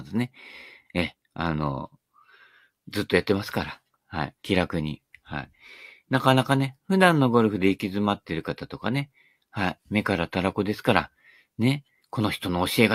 ずね。え、あの、ずっとやってますから。はい。気楽に。はい。なかなかね、普段のゴルフで行き詰まってる方とかね、はい。目からたらこですから、ね。この人の教えが